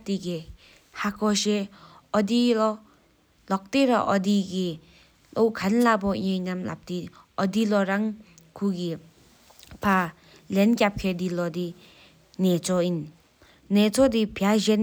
བྱ་ཐི་ཧ་ཁོ་ཤེ་ལོག་ཏི་རང་མེ་གི་ཁན་ལ་པོ་གཉམ་ལ་པཏི་ལེན་གྱ་བ་ཞེ།